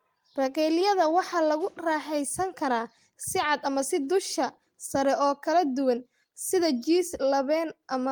Bagelyada waxaa lagu raaxaysan karaa si cad ama dusha sare oo kala duwan, sida jiis labeen ama